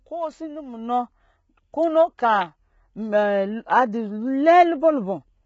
ko si ni munɔ adi lɛ libɔ libɔ